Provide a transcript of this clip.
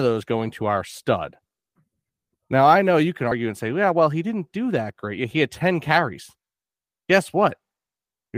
of those going to our stud. Now, I know you can argue and say, yeah, well, he didn't do that great. He had 10 carries. Guess what? You're